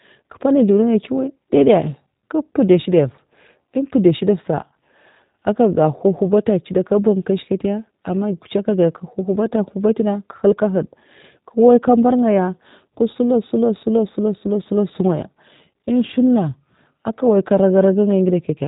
nka mpwona zlewd ngaya ntsuwadada'a nka mpwuda nshedaf n mpwuda nshedafsa, aka nhwu'nwhubata ntsidaka bam nkashkata maggi nkutcha aka ga nhwu'nhwubata, nhwubatna nka nhalkad'had' nka nwoy ka mbar'ngaya nka nshula' nsula' nsula' nsula' nsula; sungaya en nshulna aka nwoy ka raga raga ngay ngide nkye'nkye